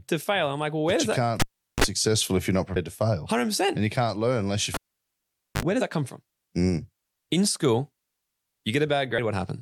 to fail. I'm like, well, where but does you that? successful if you're not prepared to fail. 100%. And you can't learn unless you where does that come from? Mm. In school, you get a bad grade, what happens?